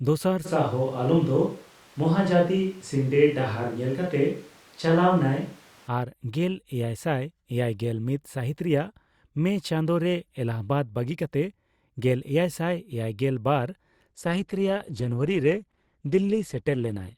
ᱫᱚᱥᱟᱨ ᱥᱟᱦᱚ ᱟᱞᱚᱢ ᱫᱚ ᱢᱚᱦᱟᱫᱟᱡᱤ ᱥᱤᱱᱰᱮ ᱰᱟᱦᱟᱨ ᱧᱮᱞᱠᱟᱛᱮ ᱪᱟᱞᱟᱣ ᱱᱟᱭ ᱟᱨ ᱜᱮᱞ ᱮᱭᱟᱭᱥᱟᱭ ᱮᱭᱟᱭᱜᱮᱞ ᱢᱤᱛ ᱥᱟᱹᱦᱤᱛ ᱨᱮᱭᱟᱜ ᱢᱮ ᱪᱟᱸᱫᱳᱨᱮ ᱮᱞᱟᱦᱟᱵᱟᱫ ᱵᱟᱜᱤ ᱠᱟᱛᱮ ᱜᱮᱞ ᱮᱭᱟᱭᱥᱟᱭ ᱮᱭᱟᱭᱜᱮᱞ ᱵᱟᱨ ᱥᱟᱹᱦᱤᱛ ᱨᱮᱭᱟᱜ ᱡᱟᱱᱩᱣᱟᱨᱤ ᱨᱮ ᱫᱤᱞᱞᱤᱭ ᱥᱮᱴᱮᱨ ᱞᱮᱱᱟᱭ ᱾